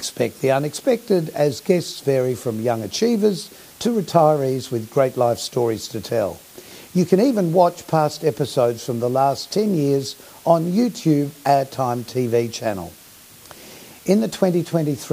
Expect the unexpected as guests vary from young achievers to retirees with great life stories to tell. You can even watch past episodes from the last 10 years on YouTube Our Time TV channel. In the 2023